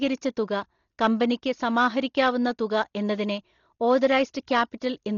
അംഗീകരിച്ച തുക കമ്പനിക്ക് സമാഹരിക്കാവുന്ന തുക എന്നതിനെ ഓദറൈസ്ഡ് ക്യാപിറ്റൽ